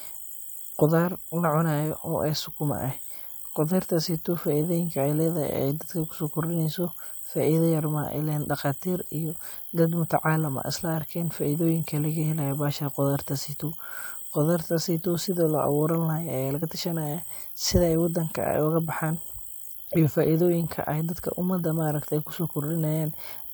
qudaar lacunayo oo ay sukuma eh, qudaartas seytow faidoyinka ay ledaxay ay dadka kusokordineyso faida yar maaxa, ilen daqatir iyo dad mutacalam ah aya islaarken faidoyinka lagaxelayo baxasha qudaartas seytow, qudaartas seytow sidi loawuran lahay aya lagatashanaya, sidhay wadanka ay ogabaxan, iyo faidoyinka ay dadka umada maarkate kusokordinayan